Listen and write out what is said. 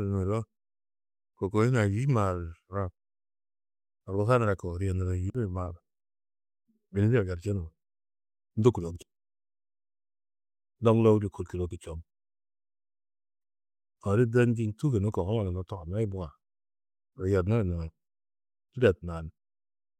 yernuru ôro kôikoi hunã yî maaru horkusa nura kohurîe niri ni yî nur maaru bûni nur yerčunu ni du kûloktu. Doŋguluo diki kûloki čoŋ, odu de ndû yunu kohurã gunna tohunó di buã odu yernuru nani tidedu,